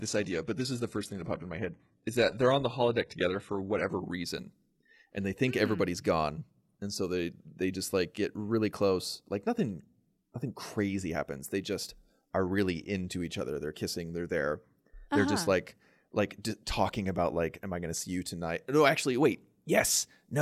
this idea, but this is the first thing that popped into my head, is that they're on the holodeck together for whatever reason, and they think mm-hmm. everybody's gone, and so they they just like get really close, like nothing nothing crazy happens. They just are really into each other. They're kissing. They're there. They're uh-huh. just like like d- talking about like, am I going to see you tonight? No, actually, wait. Yes.